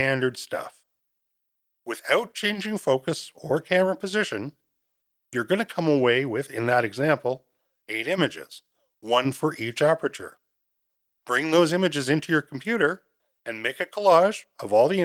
standard stuff without changing focus or camera position, you're going to come away with, in that example, eight images, one for each aperture. Bring those images into your computer and make a collage of all the